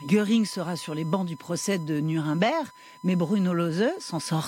Goering sera sur les bancs du procès de Nuremberg, mais Bruno Lose s'en sort